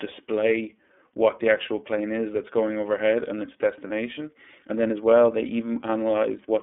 display what the actual plane is that's going overhead and its destination. And then, as well, they even analyzed what